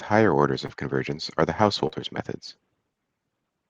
higher orders of convergence are the Householder's methods.